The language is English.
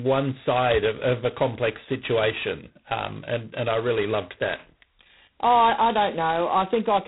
one side of, of a complex situation. Um, and, and I really loved that. Oh, I don't know. I think I